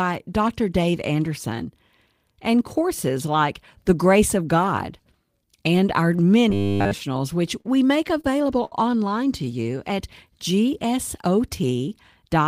by Dr. Dave Anderson, and courses like The Grace of God, and our many devotionals, which we make available online to you at gsot.edu.